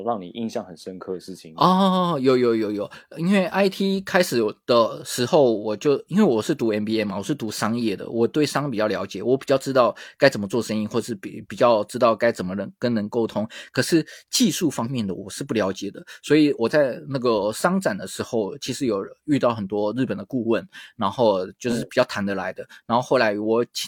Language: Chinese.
让你印象很深刻的事情哦。有有有有，因为 IT 开始的时候，我就因为我是读 MBA 嘛，我是读商业的，我对商比较了解，我比较知道该怎么做生意，或是比比较知道该怎么能跟人沟通。可是技术方面的我是不了解的，所以我在那个商展的时候，其实有遇到很多日本的顾问，然后就是比较谈得来的。然后后来我请